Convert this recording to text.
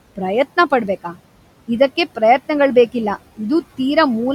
ಪ್ರಯತ್ನ ಪಡ್ಬೇಕಾ? ಇದಕ್ಕೆ ಪ್ರಯತ್ನಗಳ್ ಬೇಕಿಲ್ಲ; ಇದು ತೀರಾ